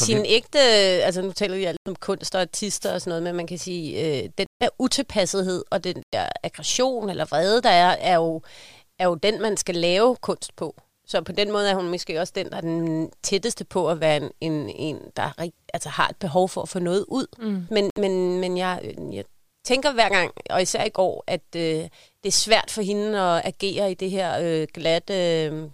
sige en ægte, altså nu taler vi altid om kunst og artister og sådan noget, men man kan sige, øh, den der utilpassethed og den der aggression eller vrede, der er, er jo, er jo den, man skal lave kunst på. Så på den måde er hun måske også den, der er den tætteste på at være en, en, en der rigt, altså har et behov for at få noget ud. Mm. Men, men, men jeg, jeg tænker hver gang, og især i går, at øh, det er svært for hende at agere i det her øh, glatte, øh,